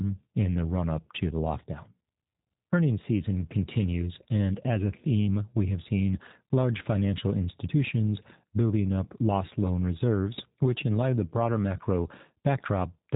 in the run up to the lockdown. Earnings season continues, and as a theme, we have seen large financial institutions building up lost loan reserves, which, in light of the broader macro, backdrop